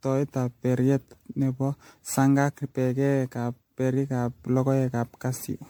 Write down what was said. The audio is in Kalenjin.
istoetap bertet ne po saang' ak peekap berikap logoekap kasyu.